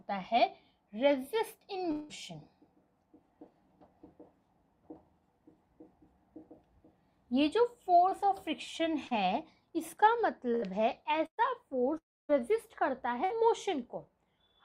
होता है resist in motion ये जो फोर्स ऑफ फ्रिक्शन है इसका मतलब है ऐसा फोर्स रेजिस्ट करता है मोशन को